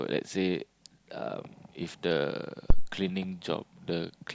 let's say um if the cleaning job the